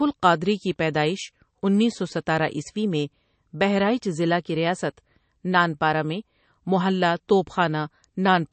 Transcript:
ؔالقادری کی پیدائش انیس سو ستارہ عیسوی میں بہرائچ ضلع کی ریاست نانپارہ میں محلہ توپ خانہ نانپارہ